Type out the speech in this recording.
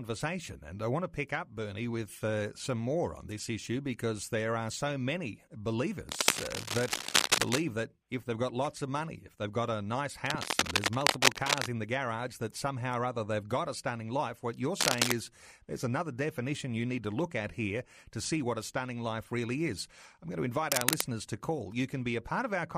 conversation, and I want to pick up, Bernie, with uh, some more on this issue because there are so many believers uh, that believe that if they've got lots of money, if they've got a nice house, and there's multiple cars in the garage, that somehow or other they've got a stunning life. What you're saying is there's another definition you need to look at here to see what a stunning life really is. I'm going to invite our listeners to call. You can be a part of our